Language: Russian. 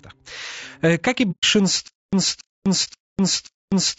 Э, как и большинство